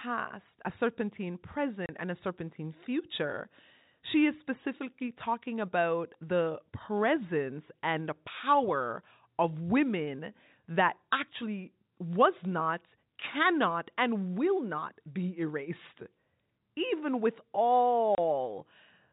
past, a serpentine present, and a serpentine future, she is specifically talking about the presence and power of women that actually was not, cannot, and will not be erased. Even with all